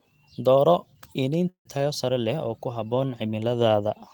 Dooro iniin tayo sare leh oo ku habboon cimiladaada.